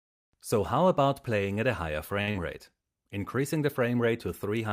So how about playing at a higher frame rate? Increasing the frame rate to